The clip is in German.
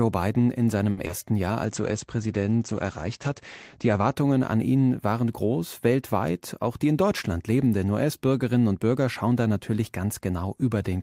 Joe Biden in seinem ersten Jahr als US-Präsident so erreicht hat. Die Erwartungen an ihn waren groß, weltweit Geld. Auch die in Deutschland lebenden US-Bürgerinnen und Bürger schauen da natürlich ganz genau über den